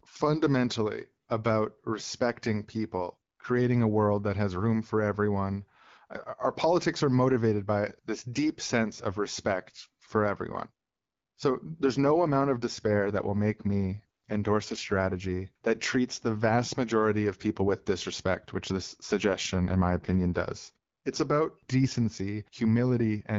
fundamentally about respecting people, creating a world that has room for everyone. Uh, uh, our politics are motivated by this deep sense of respect for everyone. So, there's no amount of despair that will make me endorse a strategy that treats the vast majority of people with disrespect, which this suggestion, in my opinion, does. It's about decency, humility,